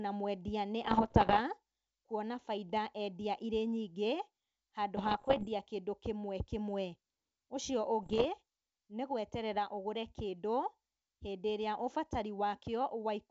na mwendia nĩ ahotaga kwona faida endia irĩ nyingĩ handũ ha kwendia kĩndũ kĩmwe kĩmwe. Ũcio ũngĩ, nĩ gweterera ũgũre kĩndũ hĩndĩ ĩrĩa ũbatari wa kĩo